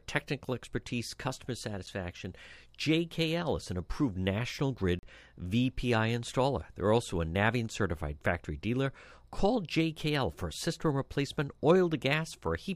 technical expertise, customer satisfaction. JKL is an approved National Grid VPI installer. They're also a Navien certified factory dealer. Call JKL for a system replacement, oil to gas for a heat